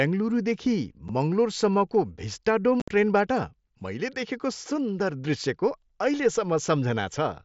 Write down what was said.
बेङ्गलुरुदेखि मङ्गलोरसम्मको भिस्टाडोम ट्रेनबाट मैले देखेको सुन्दर दृश्यको अहिलेसम्म सम्झना छ।